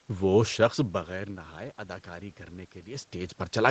وہ شخص بغیر نہائے اداکاری کرنے کے لیے اسٹیج پر چلا